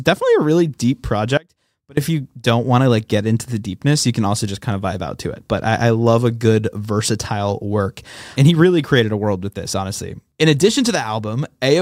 definitely a really deep project. if you don't want to like get into the deepness, you can also just kind of vibe out to it. But I, I love a good versatile work. And he really created a world with this, honestly. In addition to the album, AOK